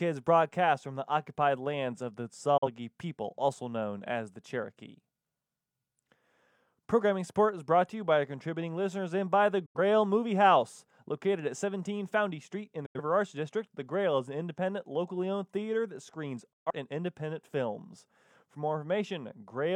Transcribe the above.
Kids broadcasts from the occupied lands of the Tsalagi people, also known as the Cherokee. Programming Support is brought to you by our contributing listeners and by the Grail Movie House. Located at 17 Foundy Street in the River Arts District, the Grail is an independent, locally owned theater that screens and independent films. For more information,